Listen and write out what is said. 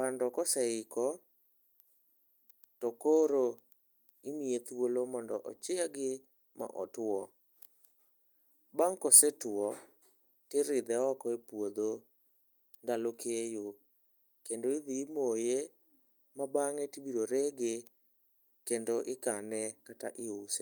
Bando koseiko to koro imiye thuolo mondo ochiegi ma otwo . Bang' kosetwo tiridhe oko e puodho ndalo keyo kendi dhi imoye ma bang'e tibro rege kendo ikane kata iuse.